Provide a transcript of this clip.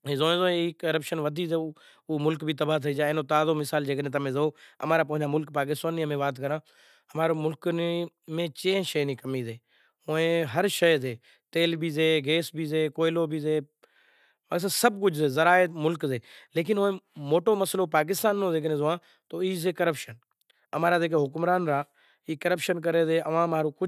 ای زوئیں زوئیں ای کرپشن ودھی ودھی ملک بھی تباہ تھے زائیں اینو تازو مثال تمیں زو امیں اماں رے ملک پاکستان نی جے وات کراں اماں رو ملک میں چے شے نی کمی سے، ہر شے سے تیل بھی سے، گیس بھی سے، کوئلو بھی سے مطلب سبھ کجھ سے زرائت ملک سے لیکن موٹو مسئلو پاکستان نو زوئاں تو ای سے کرپشن، اماں را جکو حکمران سے ای کرپشن کری ریا عوام نوں